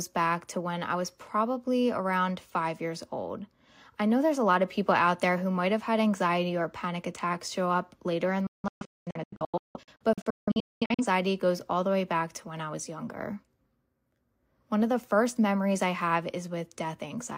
back to when I was probably around five years old. I know there's a lot of people out there who might have had anxiety or panic attacks show up later in life when they were an adult, but for me, my anxiety goes all the way back to when I was younger. One of the first memories I have is with death